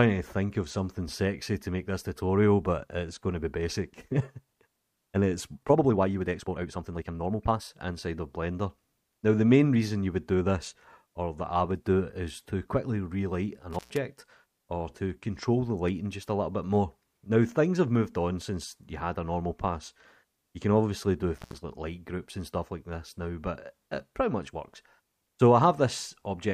trying to think of something sexy to make this tutorial, but it's going to be basic. and it's probably why you would export out something like a normal pass inside of Blender. Now the main reason you would do this, or that I would do it, is to quickly relight an object, or to control the lighting just a little bit more. Now things have moved on since you had a normal pass. You can obviously do like light groups and stuff like this now, but it pretty much works. So I have this object